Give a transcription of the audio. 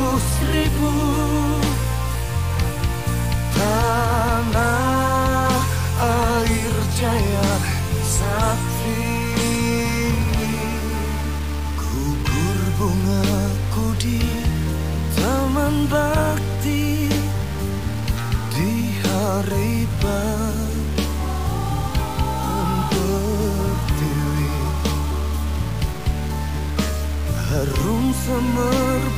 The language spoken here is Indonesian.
Sapri Gugur bunga kudi, Taman bakti Di hari Pertiwi Harum semerbak